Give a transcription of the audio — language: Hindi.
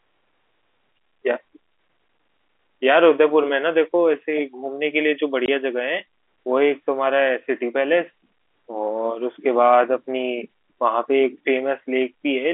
यार उदयपुर में ना देखो ऐसे ही घूमने के लिए जो बढ़िया जगह है वो एक तुम्हारा है सिटी पैलेस और उसके बाद अपनी वहां पे एक फेमस लेक भी है